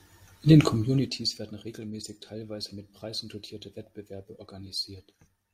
In den Communitys werden regelmäßig teilweise mit Preisen dotierte Wettbewerbe organisiert.